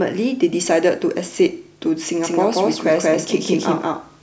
ultimately they decided to accede to Singapore's request and kick him out